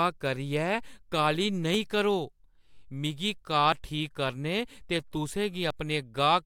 करियै काह्‌ली नेईं करो। मिगी कार ठीक करने ते तुसें गी अपने गाह्क